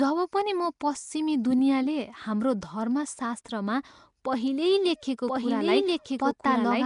जब पनि म पश्चिमी दुनियाँले हाम्रो धर्मशास्त्रमा पहिल्यै लेखिएको कुरालाई "पत्ता